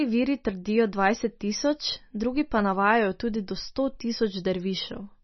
viri trdijo dvajset tisoč, drugi pa navajajo tudi do sto tisoč dervišev.